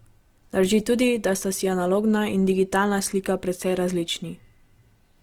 Drži tudi, da sta si analogna in digitalna slika precej različni.